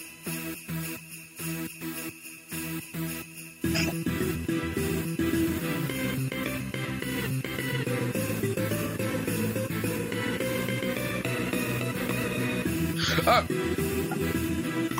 Oh.